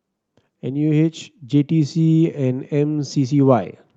N U H J T C and M C C Y